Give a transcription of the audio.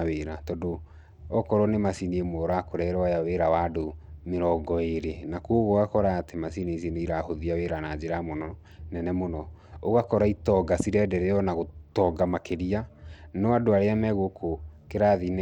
wĩra. Tondũ okorwo nĩ macini ĩmwe, ũrakora ĩroya wĩra wa andũ mĩrongo ĩĩrĩ. Na kũguo ũgakora atĩ macini ici nĩ irahũthia wĩra na njĩra ya mũno, nene mũno. Ũgakora itonga cirenderea ona gũtonga makĩria, no andũ arĩa me gũkũ kĩrathi-inĩ